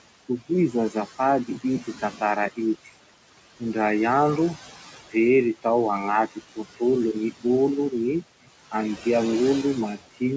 Tohizo azafady ity tantara ity: indray andro, very tao agnaty tontolon'ny olo gny andiagn'olo madiniky